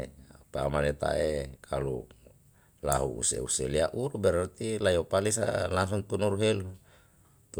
paamane tae kalu lau use use lia u berati lau palisa langsung tunuru helu